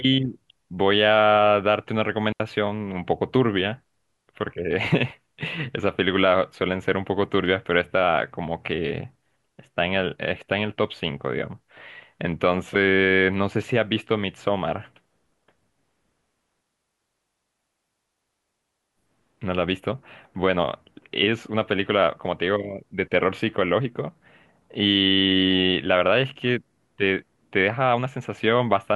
Y voy a darte una recomendación un poco turbia, porque esas películas suelen ser un poco turbias, pero esta como que está en el, está en el top 5, digamos. Entonces, no sé si has visto Midsommar. ¿No la has visto? Bueno, es una película, como te digo, de terror psicológico y la verdad es que te, te deja una sensación